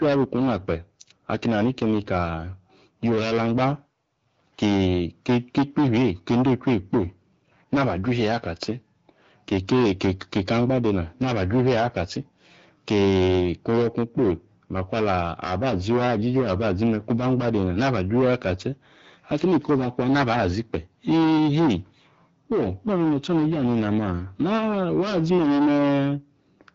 eeyi abi kuna kpe̱ akeni na hani keni ka ayo oru ala angba ki ki ikpifio eeyi ki ende ochwi eeyi kpoyi naba ju hie aka tse̱ ke ka eeyi ke eka ngba deneeyi, naba ju hie̱ aka tse ki kiyo kung kpoyi makwa alaba zi waa ijiji wa alaba zi me kung ba angba deneeyi naba ju hie aka tse. Aki ni iko̱bo̱ akwa, na ba azi kpe. Eehee, fuo, me̱me̱ notsoneje ani ina maa? wa zi me̱me̱me̱